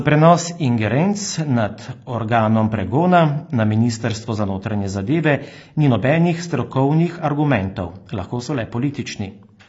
prenos ingerenc nad organom pregona na ministrstvo za notranje zadeve ni nobenih strokovnih argumentov, lahko so le politični.